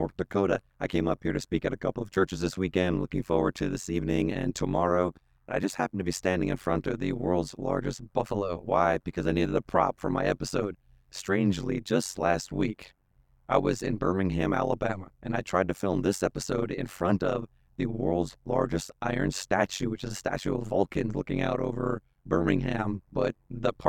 North Dakota. I came up here to speak at a couple of churches this weekend. Looking forward to this evening and tomorrow. I just happened to be standing in front of the world's largest buffalo. Why? Because I needed a prop for my episode. Strangely, just last week, I was in Birmingham, Alabama, and I tried to film this episode in front of the world's largest iron statue, which is a statue of Vulcan looking out over Birmingham, but the park